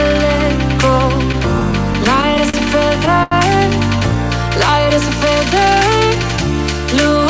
feather